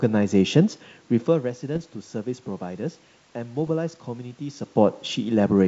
organisations refer residents to service providers and mobilise community support she elaborated